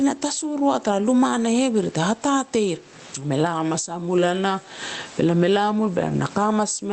na tasu ru a tara luma ne heh be ri te hatateir." Be lam e la hamas a mul e nah, be lam e la mul be lam na ka hamas